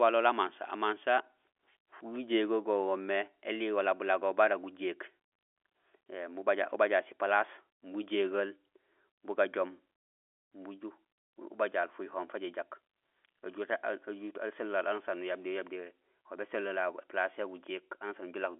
ulobalool amansa. Amansa gujégol go goomé éligolaal bulago bara gujéék éém imbi ubajaal si palaas imbi ujégeel bu gajoom umbu uju ubajaal fuyuhohum fa jajaak. Ajut asénolaan anusaaan uyaab déré yak déré, ho bésénolaal épalaas ya gujéék anusaan nujoow ulako do